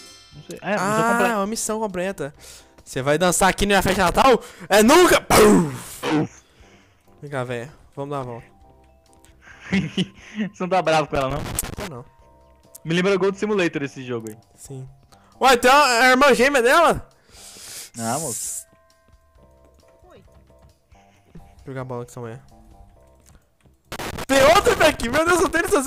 Não sei. É, ah, completa. é uma missão completa. Você vai dançar aqui na festa de Natal? É nunca! Vem cá, velho. Vamos dar a volta. Você não tá bravo com ela, não? Tô não. Me lembra Gold Simulator esse jogo aí. Sim. Ué, então a irmã gêmea dela? Não, moço. Oi. Jogar bola com essa mulher. Tem outra, Beck! Meu Deus, eu tenho essas